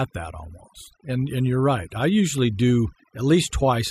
that almost. And and you're right. I usually do at least twice and